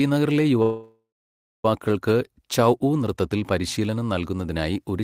ശ്രീനഗറിലെ യുവാക്കൾക്ക് ഛഊ നൃത്തത്തിൽ പരിശീലനം നൽകുന്നതിനായി ഒരു